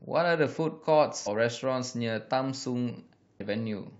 what are food courts or restaurants near Tham Soong Avenue